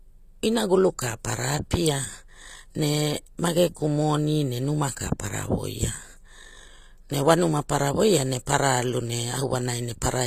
inagulu ka para apia, ne ma geku moni ne numa ka para voia, ne wa numa para waia ne para alu ne au wanai ne para